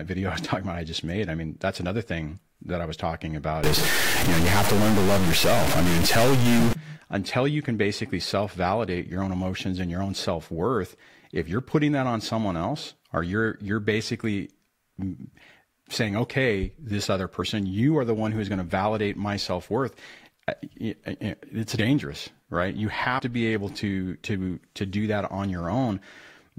video I was talking about, I just made. I mean, that's another thing that I was talking about is, you know, you have to learn to love yourself. I mean, until you until you can basically self-validate your own emotions and your own self-worth, if you're putting that on someone else or you're you're basically saying, "Okay, this other person, you are the one who is going to validate my self-worth." Uh, it's dangerous, right? You have to be able to to to do that on your own